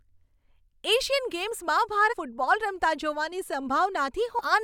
Asian ગેમ્સમાં ભારતને football રમતા જોવાની સંભાવનાથી